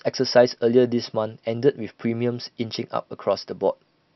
exercise earlier this month ended with premiums inching up across the board